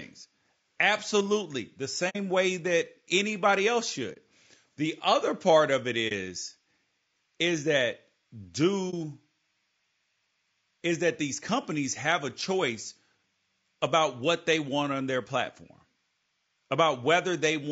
absolutely the same way that anybody else should the other part of it is, is that do is that these companies have a choice about what they want on their platform, about whether they